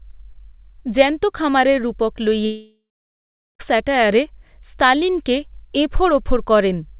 জ্যন্ত খামারের রূপক লইয়া স্যাটায়ারে, স্তালিনকে, এফোঁড়, ওফোঁড় করেন